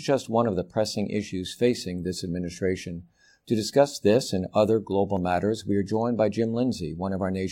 just one of the pressing issues facing this administration. To discuss this and other global matters, we are joined by Jim Lindsay, one of our